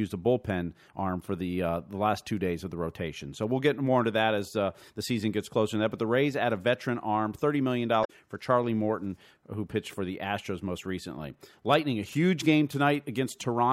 use the bullpen arm for the uh, the last two days of the rotation. So we'll get more into that as uh, the season gets closer to that. But the Rays add a veteran arm, thirty million dollar for Charlie Morton, who pitched for the Astros most recently. Lightning a huge game tonight against Toronto,